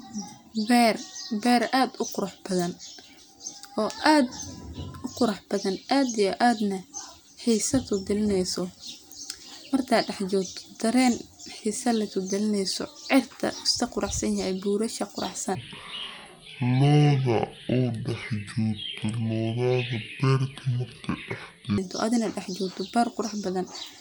Ber , ber ad uqurux bathan oo ad u qurux bathan ad iyo ad na xiso ku galinineyso, marka dax jogto daren xisa leh kugalineyso, cirka uu iskaquruxsanyahy , burasha quraxsan loda oo dax jogto , lodadhaa berta marka dax kento adi naa dax jogto ber qurax bathan